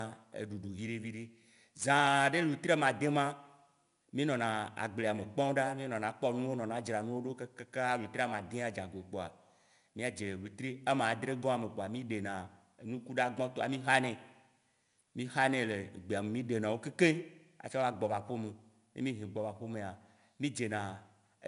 ɖuɖu viɖe viɖe. Zã ɖe wetri ameade ma, mì nɔna agblea me kpom ɖaa, mì nɔna kpɔ nuwo, nɔna dzra nuwo ɖo, kaka wetri amadea dza go mìadze wetri ameadrē gɔ̃a mì ɖena nuku ɖa gbãtɔ, mì xanɛ le gbea me, mì ɖena wo keŋkeŋ atsɔ va gbɔ va aƒeme, mì ɖi gbɔ va aƒemea, mì dzena